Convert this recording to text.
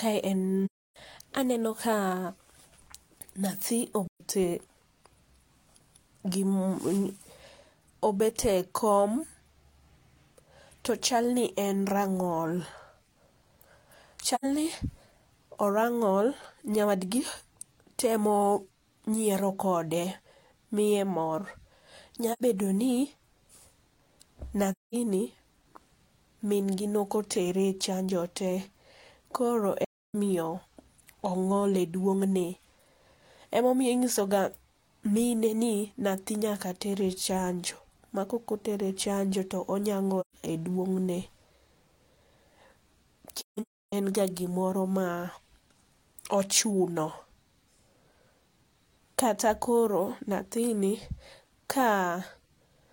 kae en aneno ka nyathi obet e, obet e kom to chal nien rang'ol. Chalni orang'ol, nyawadgi temo nyiero kode miye mor. Nyalo bedo ni nyathini min gi ne ok otere echanjo tee koro omiyo ong'ol e duong'ne. Ema omiyo inyiso mine ni nyathi nyaka ter echanjo ma kaok otere e chanjo to onyalo ng'ol e duong' ne. Chanjo en ga gimoro ma ochuno kata koro nyathini ka